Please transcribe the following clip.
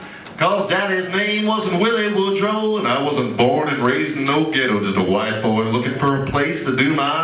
Cause daddy's name wasn't Willie Woodrow, and I wasn't born and raised in no ghetto, just a white boy looking for a place to do my